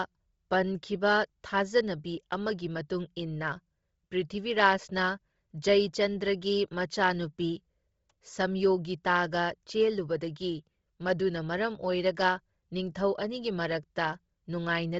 ꯄꯟꯈꯤꯕ ꯊꯥꯖꯅꯕꯤ ꯑꯃꯒꯤ ꯃꯇꯨꯡ ꯏꯟꯅ ꯄ꯭ꯔꯤꯊꯤꯚꯤꯔꯥꯖꯅ ꯖꯌꯆꯟꯗ꯭ꯔꯒꯤ ꯃꯆꯥꯅꯨꯄꯤ ꯁꯝꯌꯣꯒꯤꯇꯥꯒ ꯆꯦꯜꯂꯨꯕꯗꯒꯤ, ꯃꯗꯨꯅ ꯃꯔꯝ ꯑꯣꯏꯔꯒ ꯅꯤꯡꯊꯧ ꯑꯅꯤꯒꯤ ꯃꯔꯛꯇ ꯅꯨꯡꯉꯥꯏꯅꯗꯕ